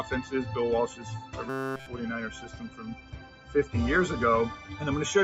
offense is Bill Walsh's original 49er system from 50 years ago. And I'm going to show